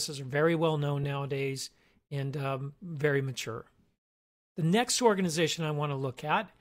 are very well known nowadays and um, very mature. The next organization I want to look at